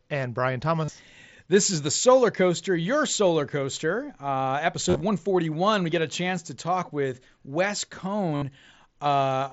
And Brian Thomas. This is the Solar Coaster, your Solar Coaster, uh, episode 141. We get a chance to talk with Wes Cohn uh,